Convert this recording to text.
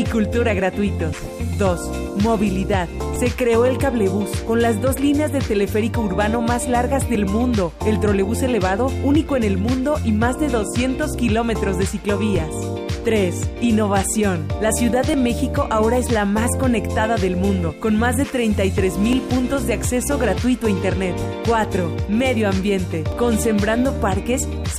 cultura gratuitos. 2. Movilidad. Se creó el cablebús, con las dos líneas de teleférico urbano más largas del mundo, el trolebús elevado, único en el mundo y más de 200 kilómetros de ciclovías. 3. Innovación. La Ciudad de México ahora es la más conectada del mundo, con más de 33 mil puntos de acceso gratuito a Internet. 4. Medio ambiente. Con Sembrando Parques